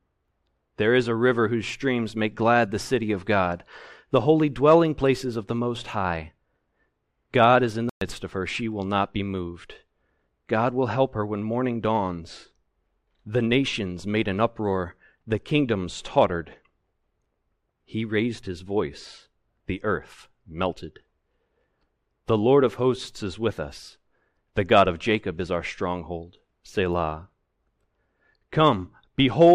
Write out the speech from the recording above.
There is a river whose streams make glad the city of God the holy dwelling places of the Most High. God is in the midst of her. She will not be moved. God will help her when morning dawns. The nations made an uproar, the kingdoms tottered. He raised his voice, the earth melted. The Lord of hosts is with us. The God of Jacob is our stronghold. Selah. Come, behold